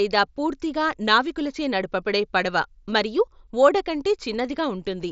లేదా పూర్తిగా నావికులచే నడపబడే పడవ మరియు ఓడ కంటే చిన్నదిగా ఉంటుంది.